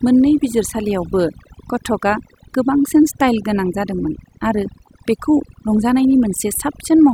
मोननै बिजिरसालिआवबो, कथकआ गोबांसिन स्टाइलगोनां जादोंमोन आरो बेखौ रंजानायनि मोनसे साबसिन